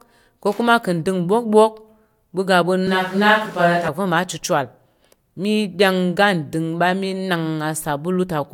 ko kuma kəng dəng bwakbwak ɓu ga ɓu nak nak pal atak va̱ ma chuchal mi dang gan ndəng ɓa mi nal a saboli tako